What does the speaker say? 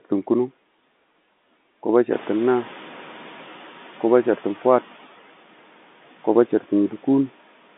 shɛrtɪn kʊnʊn kɔb a sɛrtin naah, kɔb a shɛrtɪn naah, kɔb a shɛrtɪn fwaad kɔb a shɛrtɪn yidi kuun,